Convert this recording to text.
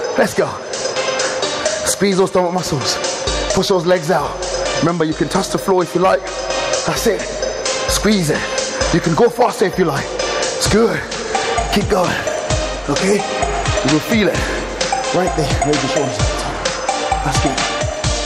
Let's go. Squeeze those stomach muscles. Push those legs out. Remember, you can touch the floor if you like. That's it. Squeeze it. You can go faster if you like. It's good. Keep going. Okay? You will feel it. Right there. Raise your shoulders. That's good. That's